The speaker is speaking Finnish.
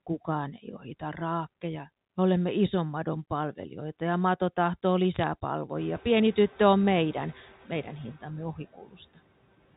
Kukaan ei ohita raakkeja, me olemme ison madon palvelijoita ja mato tahtoo lisää palvojia. Pieni tyttö on meidän, meidän hintamme ohikulusta.